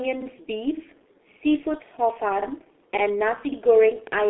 onions beef seafood Hor Fun and Nasi Goreng